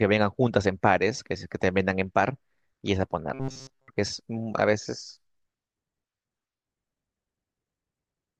que vengan juntas en pares, que, se- que te vendan en par, y esas ponerlas. Porque es mm, a veces